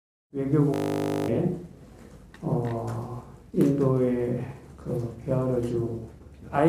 외교부와 함께 어, 인도의 그 베아르주